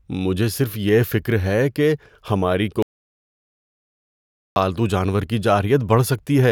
مجھے صرف یہ فکر ہے کہ ہماری کوششوں پالتو جانور کی جارحیت بڑھ سکتی ہے۔